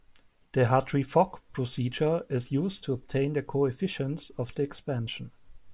The Hartree-Fock procedure is used to obtain the coefficients of the expansion.